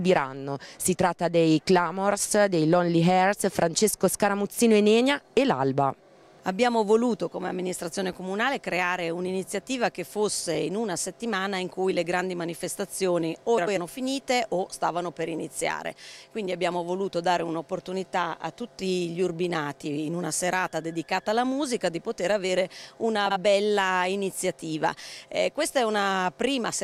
esibiranno. Si tratta dei Clamors, dei Lonely Hearts, Francesco Scaramuzzino e Nenia e l'Alba. Abbiamo voluto come amministrazione comunale creare un'iniziativa che fosse in una settimana in cui le grandi manifestazioni o erano finite o stavano per iniziare. Quindi abbiamo voluto dare un'opportunità a tutti gli urbinati in una serata dedicata alla musica di poter avere una bella iniziativa. Eh, questa è una prima